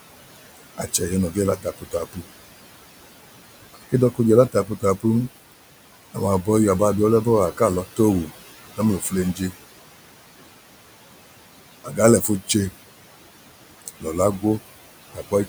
achẹ yọ noo gee la taapu taapu ake dọọko je la taapu taapun awọ abọi yọ abaa bi w'ọlẹ bọọa akaa lọ t'owu mẹml'oflenje agaa l'ẹfu che l'ọla gwo akwọichọla